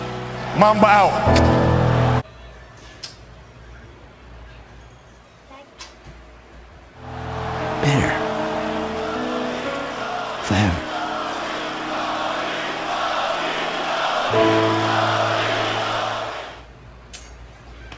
Mamba out. Better. Forever.